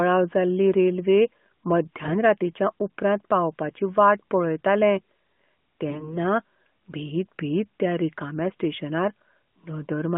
कळाव जाल्ली रेल्वे मध्यानरातींच्या उपरांत पावपाची वाट पळयतालें तेन्ना भितभीत त्या रिकाम्या स्टेशनार नदर